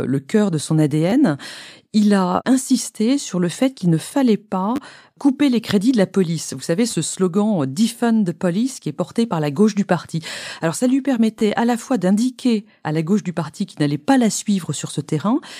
le cœur de son ADN, il a insisté sur le fait qu'il ne fallait pas couper les crédits de la police. Vous savez, ce slogan euh, Defund the Police qui est porté par la gauche du parti. Alors ça lui permettait à la fois d'indiquer à la gauche du parti qui n'allait pas la suivre sur ce terrain